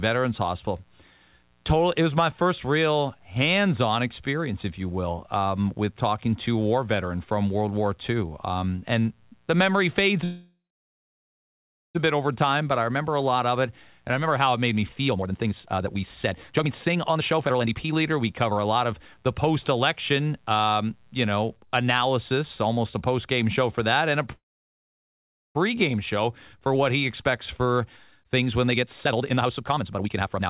veterans hospital total it was my first real hands-on experience if you will um, with talking to a war veteran from world war ii um, and the memory fades a bit over time, but I remember a lot of it. And I remember how it made me feel more than things uh, that we said. Jagmeet Singh on the show, federal NDP leader. We cover a lot of the post-election, um, you know, analysis, almost a post-game show for that, and a pre-game show for what he expects for things when they get settled in the House of Commons about a week and a half from now.